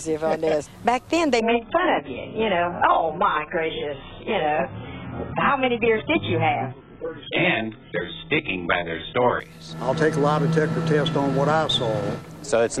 on this. Back then, they made fun of you, you know. Oh, my gracious, you know. How many beers did you have? And they're sticking by their stories. I'll take a lie detector test on what I saw. So it's